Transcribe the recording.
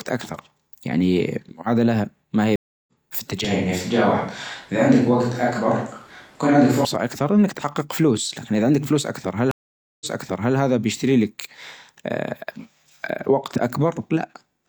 اكثر يعني معادلة ما هي في اتجاهين هي في اتجاه واحد. اذا عندك وجت اكبر يكون عندك فرصة اكثر انك تحقق فلوس لكن اذا عندك فلوس اكثر هل هذا بيشتري لك وقت اكبر? لا.